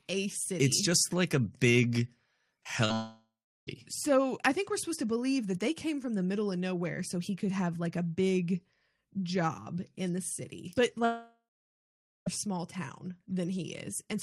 a city. It's just like a big hellish city. So I think we're supposed to believe that they came from the middle of nowhere, so he could have like a big job in the city. But like small town than he is. And